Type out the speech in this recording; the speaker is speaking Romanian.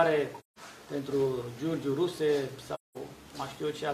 pentru giurgiu ruse sau mai știu eu ce alte